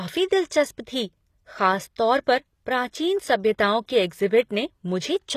काफी दिलचस्प थी, खासतौर पर प्राचीन सभ्यताओं के एग्ज़िबिट ने मुझे